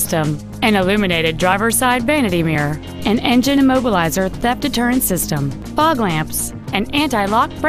system, an illuminated driver's side vanity mirror, an engine immobilizer theft deterrent system, fog lamps, an anti-lock